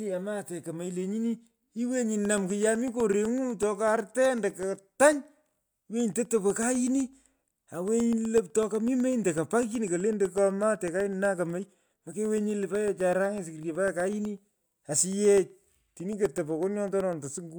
ametekemei lenyini. Lwenyi nium kiyai mi koreng’u toko arte abdo ko tany. iwenyi toto wo kaini. Aiwenyi lup tokomi meny ando ko pagh chini lentei kaamate kainonaa kemai mokewenyi nye lo paghechai airuny’anyi psigirio mpaka kaini. asiyech tini kotopo kokonyondononi tosok